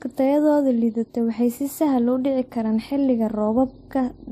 tayadoodu liidato waxay si sahal ah u dhici karaan xilliga roobabka